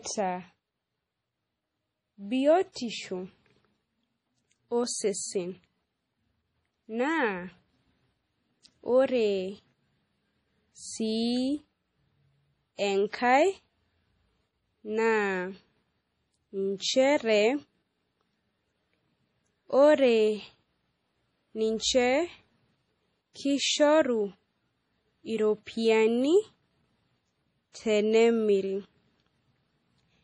biotisho osesen naa ore sii enkae naa nchere ore ninche kishoru iropiyiani tenemiri